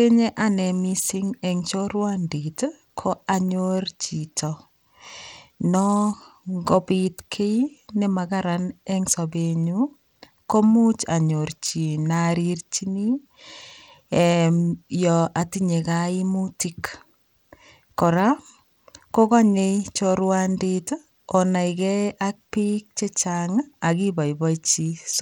ane mising eng choruandit ko anyor chito no angopit kiy ne makaran en sobenyu komuch anyor chi narirchini ee yo atinye kaimutik. Kora kokonyei choruandit konai ge ak biik chechang ak iboiboenchi